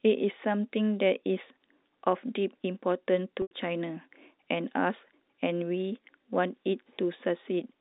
it is something that is of deep importance to China and us and we want it to succeed